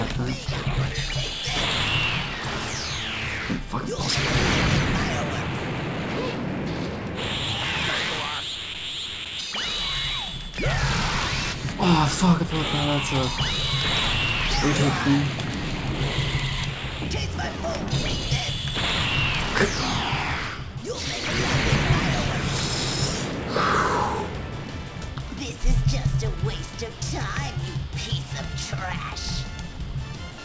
at that. Fuck Oh fuck, I feel like that's a thing. This is just a waste of time, you piece of trash.